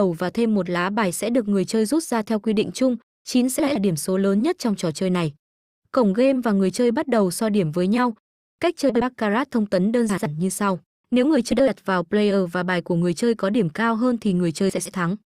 đầu và thêm một lá bài sẽ được người chơi rút ra theo quy định chung, 9 sẽ là điểm số lớn nhất trong trò chơi này. Cổng game và người chơi bắt đầu so điểm với nhau. Cách chơi baccarat thông tấn đơn giản như sau. Nếu người chơi đặt vào player và bài của người chơi có điểm cao hơn thì người chơi sẽ thắng.